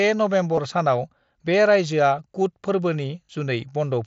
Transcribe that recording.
1 नबेम्बर सानाव बे रायजोआ कुट फोरबोनि जुनै बन्द